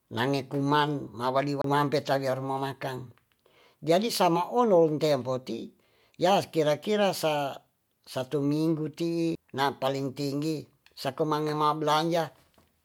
nange kuman ma wadi rumampe ca wia ruma makang jadi sama ondol tempo tii ya kira kira sa satu minggu tii na paling tinggi sako mange ma blanja